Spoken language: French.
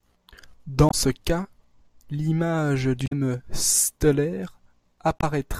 Dans ce cas, l'image du système stellaire apparaîtra